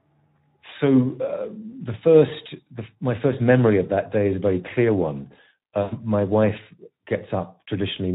so uh, the first, the, my first memory of that day is a very clear one. Um, my wife gets up traditionally